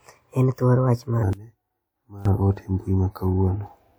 En thuor wach mane mar ote mbui makawuono ?